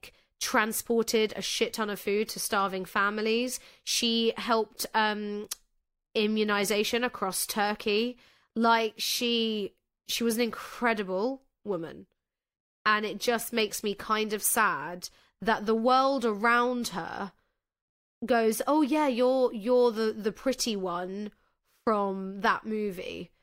transported a shit ton of food to starving families. She helped um, immunization across Turkey. Like she she was an incredible woman. And it just makes me kind of sad that the world around her goes, "Oh yeah, you're you're the the pretty one from that movie."